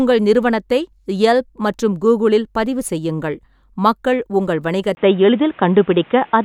உங்கள் நிறுவனத்தை யெல்ப் மற்றும் கூகுளில் பதிவு செய்யுங்கள், மக்கள் உங்கள் வணிகத்தை எளிதில் கண்டுபிடிக்க